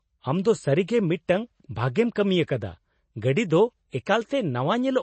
ᱟᱢ ᱫᱚ ᱥᱟᱹᱨᱤᱜᱮ ᱢᱤᱫᱴᱟᱝ ᱵᱷᱟᱜᱮᱢ ᱠᱟᱹᱢᱤᱭᱟᱠᱟᱫᱟ ᱾ ᱜᱟᱹᱰᱤ ᱫᱚ ᱮᱠᱟᱞᱛᱮ ᱱᱟᱣᱟ ᱧᱮᱞᱚᱜ